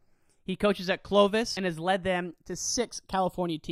he coaches at Clovis and has led them to six California team